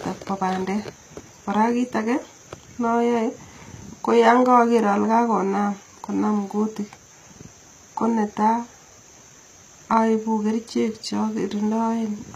po pandeek. Kora kit age noyoe, ko yon kaager ale kagonam konam kutik, ko netai aipu kerichek chokirindoen